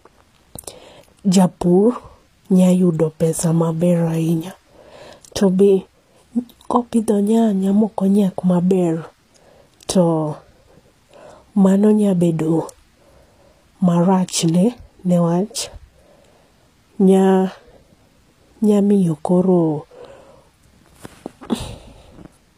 japur nya yudo pesa ma ber ainya to be ko opidho nyanya ma ok onyak ma ber to mano nya bedo marach ne marach ma nya miyo koro,